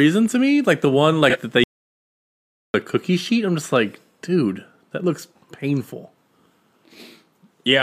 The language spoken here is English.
reason, to me, like the one like that they the cookie sheet. I'm just like, dude, that looks painful. Yeah.